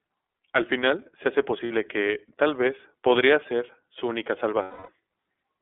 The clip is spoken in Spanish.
Al final, se hace posible que, tal vez, podría ser su única salvación.